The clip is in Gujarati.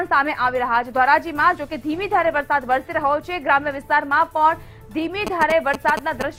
પણ સામે આવી રહ્યા છે ધોરાજીમાં જોકે ધીમી ધારે વરસાદ વરસી રહ્યો છે ગ્રામ્ય વિસ્તારમાં પણ ધીમી ધારે વરસાદના દ્રશ્યો